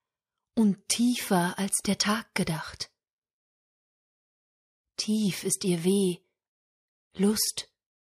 und tiefer als der Tag gedacht. Tief ist ihr Weh, Lust,